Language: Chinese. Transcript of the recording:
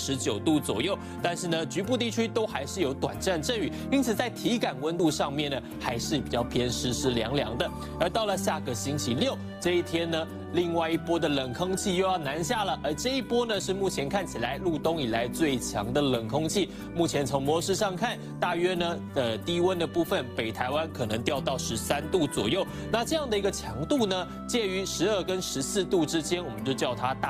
十九度左右，但是呢，局部地区都还是有短暂阵雨，因此在体感温度上面呢，还是比较偏湿湿凉凉的。而到了下个星期六这一天呢。另外一波的冷空气又要南下了，而这一波呢是目前看起来入冬以来最强的冷空气。目前从模式上看，大约呢呃低温的部分，北台湾可能掉到十三度左右。那这样的一个强度呢，介于十二跟十四度之间，我们就叫它大